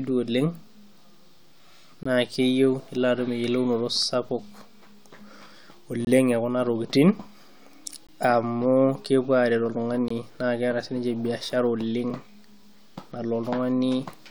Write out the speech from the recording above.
oleng naa keyieu nilo atum eyiolounoto sapuk oleng e keret oltung'ani oleng' naa keeta siininje biashara oleng nalo oltung'ani